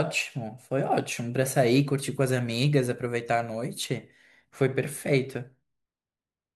ótimo. Foi ótimo pra sair, curtir com as amigas, aproveitar a noite. Foi perfeito.